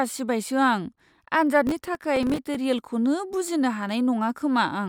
जिंगासिबायसो आं, आनजादनि थाखाय मेटेरियेलखौनो बुजिनो हानाय नङाखोमा आं।